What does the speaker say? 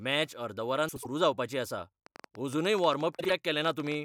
Match अर्द वरान सुरू जावपाची आसा. अजूनय वॉर्म अप कित्याक केलेंना तुमी?